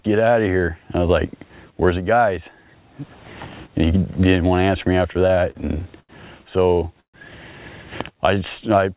get out of here. I was like, where's the guys? And he didn't want to answer me after that. And so I just, I